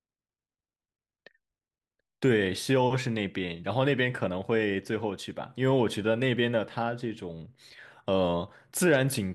对，西欧是那边，然后那边可能会最后去吧，因为我觉得那边的它这种，呃，自然景